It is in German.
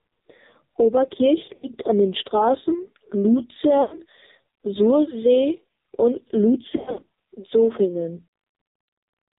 Oberkirch liegt an den Strassen Luzern–Sursee und Luzern–Zofingen.